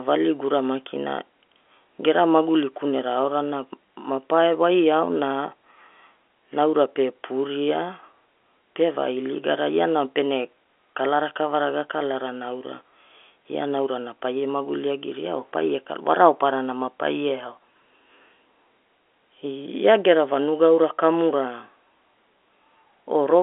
valigura makina gera maguli kunera aorana mapae waiao na naura pe puuria pe vailigara, iana pene kala rakavara gakalarana aura ia naura na paie maguli agiria o paie kalaria, waroparana mapaie ao. Ia gera vanuga aura kamura o rova